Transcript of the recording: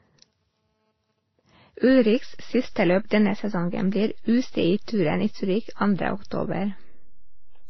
Ullrichs siste løp denne sesongen blir UCI-touren i Zürich 2. oktober.